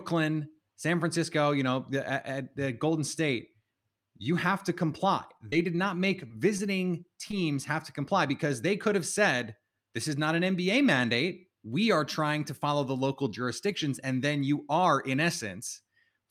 Brooklyn, San Francisco, you know, at, at, Golden State, you have to comply. They did not make visiting teams have to comply because they could have said, this is not an NBA mandate. We are trying to follow the local jurisdictions. And then you are, in essence,